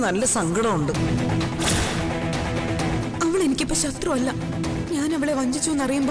നല്ല സങ്കടമുണ്ട് അവൾ എനിക്കിപ്പോ ശത്രുവല്ല ഞാൻ അവളെ വഞ്ചിച്ചു എന്നറിയുമ്പോ